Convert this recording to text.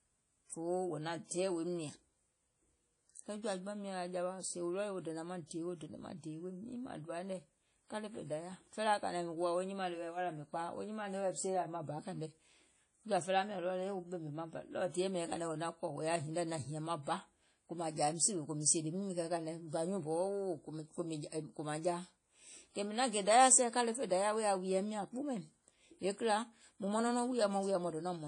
fòfoo wò naŋ dɛɛ̀ woim nìȧŋ, wo jɔ̀ȧjɔùŋ miɔ̀ŋ yaȧ jawa, sèè wò ready wo dènȧŋ maŋ dèè, wo dènȧŋ maŋ dèè weèim, miŋ nyimȧȧŋ doaiŋ nɛ̀, kȧle fè dayȧ, felaaȧ kȧìŋ nɛ wo nyimȧȧŋ weather mìŋ kpaa wo nyimȧȧŋ ɗeweɛ̀ mìŋ seelȧ maŋ ba kȧìŋ nɛ, jɔ̀ȧ felaa miɔ̀ŋ wo ɓèmè maŋ ba taiŋ nɛ kàiŋ nɛ wò naŋ kɔ̀ wò yaȧ hinie wò naŋ hìɛ̀ŋ maŋ ba kòò mȧŋ yȧìm sìwè kòò mìŋ sèèlè mìŋ kaìŋ nɛ, mìŋ naŋ gè dayȧ e sɛ̀ aŋ wùìyaim nyȧŋ kpuumȧìm, mùŋ mɔnɔŋ nɔŋ wùìyȧ mɔɔ̀ŋ wùìyȧ mɔɔ̀ŋ